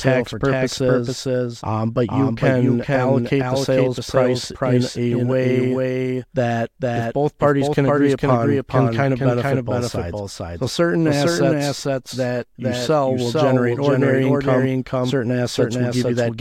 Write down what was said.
sale for tax purposes. Um, but you can allocate the sales price in a way that, if both parties can agree upon, can kind of benefit both sides. So certain assets that you sell will generate ordinary income. Certain assets will